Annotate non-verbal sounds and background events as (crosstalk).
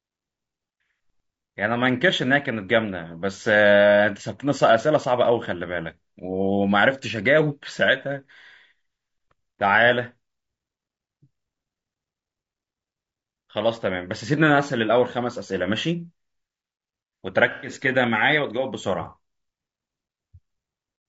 يعني انا ما انكرش انها كانت جامده بس آه انت سبتني ص- اسئله صعبه قوي خلي بالك وما عرفتش اجاوب (laughs) ساعتها تعالى خلاص تمام بس سيبني انا اسال الاول خمس اسئله ماشي وتركز كده معايا وتجاوب بسرعه